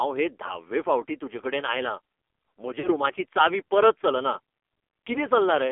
हे धाव्वे फावटीं तुजेकडेन आयलां. म्हज्या रूमाची चावी परत चलना. कितें चल्लां रे?